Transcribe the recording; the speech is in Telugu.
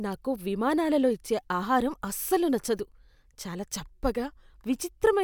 నాకు విమానాలలో ఇచ్చే ఆహారం అస్సలు నచ్చదు. చాలా చప్పగా, విచిత్రమైన